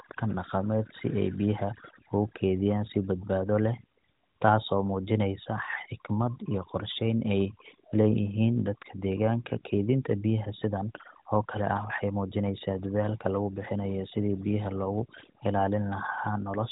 habkan dhaqameed si ay biyaha ugu kaydiyaan si badbaado leh, taasoo muujinaysa xikmad iyo qorsheyn ay leeyihiin dadka deegaanka. Kaydinta biyaha sidan oo kale ah waxay muujinaysaa dadaalka lagu bixinayo sidii biyaha loogu ilaalin lahaa nolosha